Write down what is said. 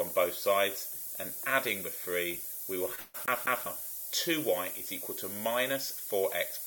from both sides and adding the 3, we will have now 2y is equal to minus 4x